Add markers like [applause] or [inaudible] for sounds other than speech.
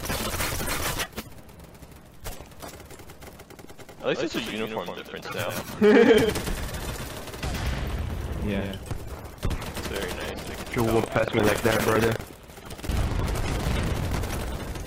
At least there's a uniform difference now. [laughs] yeah. very nice. You walk past me like that, brother.